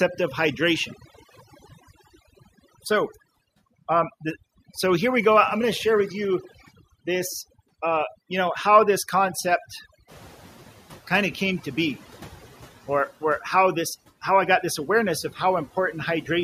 of hydration. So, um, the, so here we go. I'm going to share with you this, uh, you know, how this concept kind of came to be, or or how this how I got this awareness of how important hydration